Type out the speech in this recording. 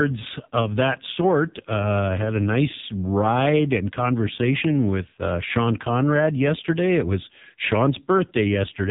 of that sort, uh, had a nice ride and conversation with uh, Sean Conrad yesterday. It was Sean's birthday yesterday.